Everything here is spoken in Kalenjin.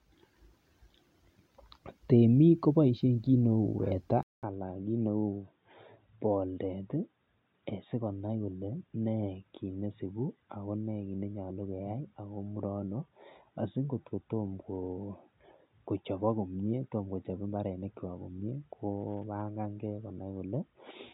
Temiik koboishen kiit neu (SC) weather (SC) anan ko kiit neu poldet asikonai kole nee kiit neisibu ak konee kiit nenyolu keyai ak komure ano asi angot ko Tomo kochobok komyee kobang'angee